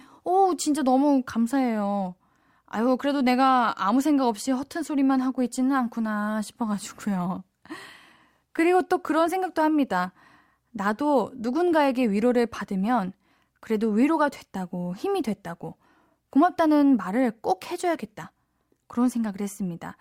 오, 진짜 너무 감사해요. 아유, 그래도 내가 아무 생각 없이 허튼 소리만 하고 있지는 않구나 싶어가지고요. 그리고 또 그런 생각도 합니다. 나도 누군가에게 위로를 받으면 그래도 위로가 됐다고, 힘이 됐다고, 고맙다는 말을 꼭 해줘야겠다. 그런 생각을 했습니다.